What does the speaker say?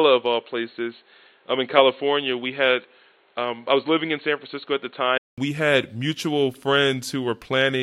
of all places. I'm um, in California. We had, um, I was living in San Francisco at the time, and we had mutual friends who were planning